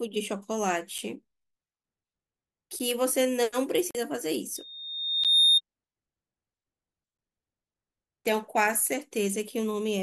de chocolate que você não precisa fazer isso. Tenho quase certeza que o nome é